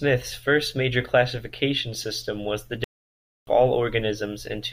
first major classification system was the all organisms into